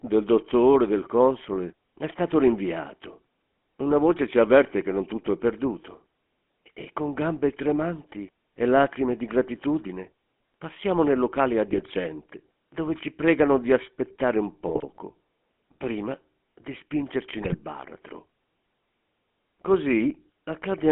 del dottore, del console è stato rinviato. Una voce ci avverte che non tutto è perduto. E con gambe tremanti e lacrime di gratitudine passiamo nel locale adiacente, dove ci pregano di aspettare un poco, prima di spingerci nel baratro. Così accadde